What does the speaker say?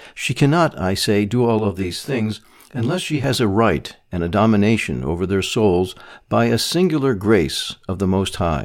she cannot, I say, do all of these things unless she has a right and a domination over their souls by a singular grace of the Most High,